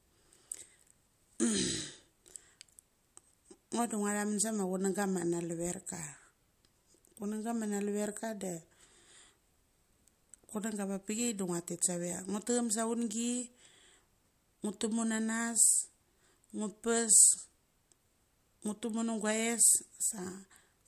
ngo da athamen sema kunga ma naluverka. Kunga ma naluverka da da kunga avapek chia da ngia tet save chia. Ngo thacham saungi, ngo tumu na nguaes, ngo pas, ngo tumu nguaes.